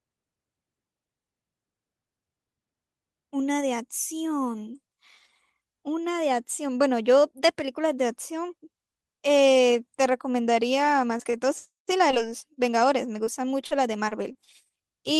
una de acción, una de acción. Bueno, yo de películas de acción eh, te recomendaría más que todo, sí, la de los Vengadores, me gustan mucho las de Marvel.